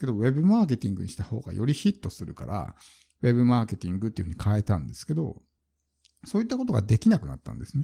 けど、ウェブマーケティングにした方がよりヒットするから、ウェブマーケティングっていうふうに変えたんですけど、そういったことができなくなったんですね。